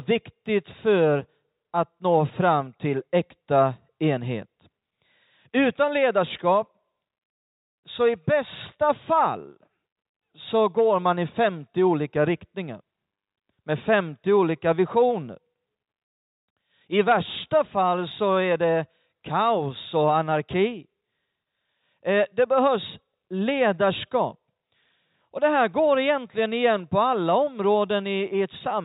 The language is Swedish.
viktigt för att nå fram till äkta enhet. Utan ledarskap så i bästa fall så går man i 50 olika riktningar med 50 olika visioner. I värsta fall så är det kaos och anarki. Eh, det behövs ledarskap. Och det här går egentligen igen på alla områden i, ett